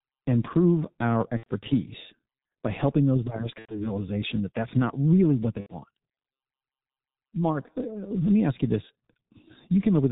and prove our expertise by helping those buyers come realization that that's not really what they want. Mark, uh, uh, let me ask you this. You came up with